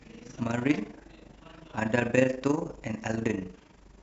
Myrl Adalberto and Alden